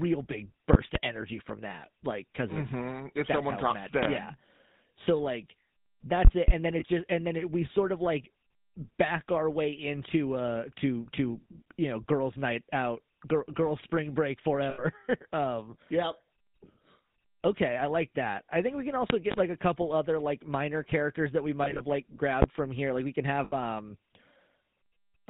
real big burst of energy from that. Like because mm-hmm. if someone drops dead, yeah. So like that's it. And then it just and then it, we sort of like back our way into uh to to you know girls' night out, girl girls' spring break forever. um Yep. Okay, I like that. I think we can also get like a couple other like minor characters that we might have like grabbed from here. Like we can have um